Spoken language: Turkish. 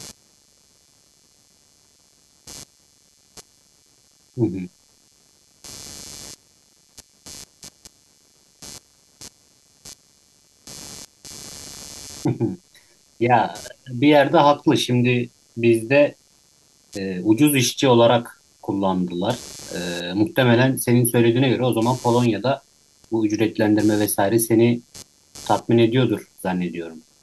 Hı hı. Ya bir yerde haklı. Şimdi bizde e, ucuz işçi olarak kullandılar. E, muhtemelen senin söylediğine göre o zaman Polonya'da bu ücretlendirme vesaire seni tatmin ediyordur zannediyorum.